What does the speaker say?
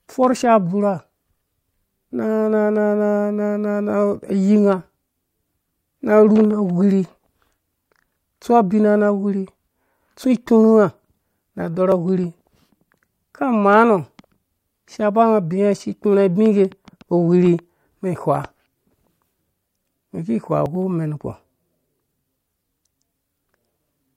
fɔr shaa buurha. na na na na na ayengana rhun na wurhi stu abina na wurhi stu ikpurhunga na dorha wurhi ka maans shapa nga abia ikpurha bi ngge mbɔ wurhi mɛn wha men ki wha uwou men nakpɔ